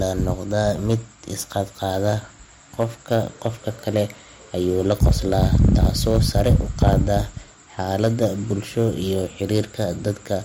noqdaa mid isqaad qaada qofba qofka kale ayuu la qoslaa taasoo sare u qaadda xaalada bulsho iyo xiriirka dadka